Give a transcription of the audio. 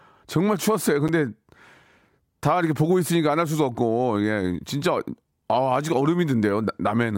정말 추웠어요. 근데 다 이렇게 보고 있으니까 안 할 수도 없고, 예, 진짜, 아, 아직 얼음이 든대요, 나, 남해는.